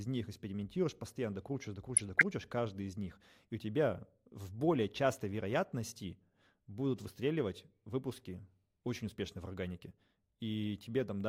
них, экспериментируешь, постоянно докручиваешь, докручиваешь, докручиваешь каждый из них. И у тебя в более частой вероятности будут выстреливать выпуски очень успешный в органике. И тебе там